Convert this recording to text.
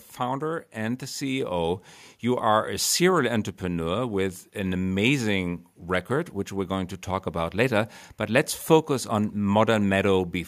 founder and the CEO. You are a serial entrepreneur with an amazing record, which we're going to talk about later. But let's focus on Modern Meadow